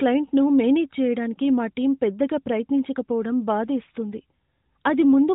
క్లయింట్ను manage చేయడానికి మా team పెద్దగా ప్రయత్నించకపోవడం బాధేస్తుంది, అది ముందు